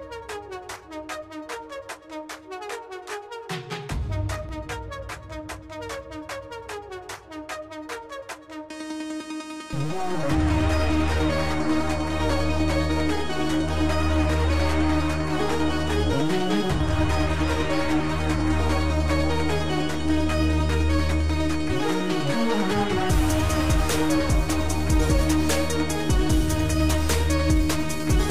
Música